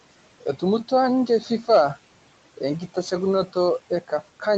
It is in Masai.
Etumutua ninje fifa enkitashekino e Cafkanyoo